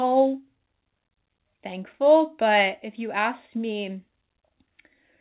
so thankful. But if you asked me